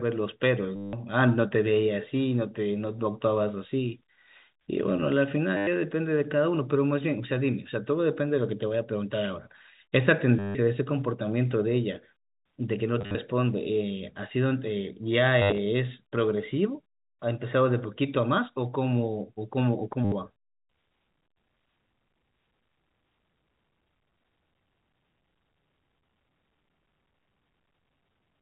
ver los peros, ¿no? Ah, no te veía así, no te, no, no actuabas así. Y bueno, al final ya depende de cada uno, pero más bien, o sea, dime, o sea, todo depende de lo que te voy a preguntar ahora. Esa tendencia, de ese comportamiento de ella, de que no te responde, eh, ¿ha sido, eh, ya eh, es progresivo? ¿Ha empezado de poquito a más o cómo, o cómo, o cómo va?